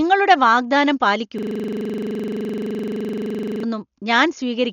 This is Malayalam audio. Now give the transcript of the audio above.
നിങ്ങളുടെ വാഗ്ദാനം പാലിക്കൂ കുറഞ്ഞതൊന്നും ഞാൻ സ്വീകരിക്കില്ല.